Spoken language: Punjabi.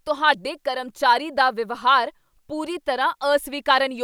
ਤੁਹਾਡੇ ਕਰਮਚਾਰੀ ਦਾ ਵਿਵਹਾਰ ਪੂਰੀ ਤਰ੍ਹਾਂ ਅਸਵੀਕਾਰਨਯੋਗ